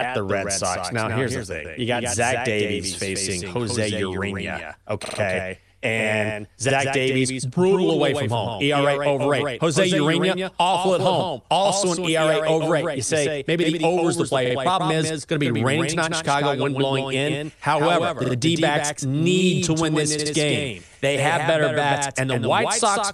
at the Red Sox. Now, here's the thing you got Zach Davies facing Jose Ureña. Okay and Zach Davies, brutal away from home, ERA over eight. Jose Ureña, awful at home, also an ERA over eight. You say maybe the over's the play. Problem is, going to be raining tonight in Chicago, wind blowing in. However, the D backs need to win this game. They have better bats, and the White Sox